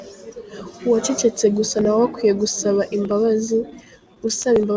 Uwacecetse gusa nawe akwiye gusaba imbabazi, usaba